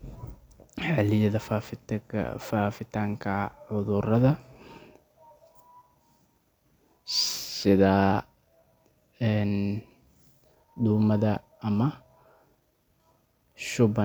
xilliyada faafitaanka cudurrada sida duumada ama shuban